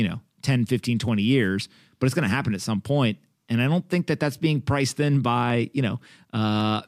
you know, 10, 15, 20 years, but it's going to happen at some point. And I don't think that that's being priced in by, you know, uh,